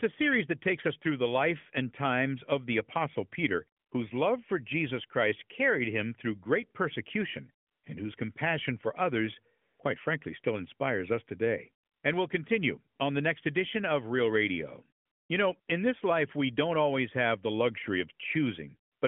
a series that takes us through the life and times of the Apostle Peter, whose love for Jesus Christ carried him through great persecution, and whose compassion for others, quite frankly, still inspires us today. And we'll continue on the next edition of Real Radio. You know, in this life, we don't always have the luxury of choosing,